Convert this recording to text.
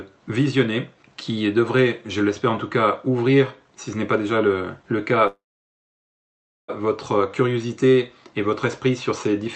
visionner, qui devraient, je l'espère en tout cas, ouvrir, si ce n'est pas déjà le cas, votre curiosité et votre esprit sur ces